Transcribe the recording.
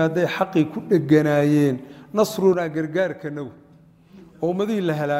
yimaaday xaqii ku dheganaayeen nasrunaa gargaarkanagu oo la